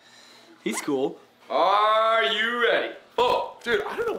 he's cool. Are you ready? Oh, dude, I don't know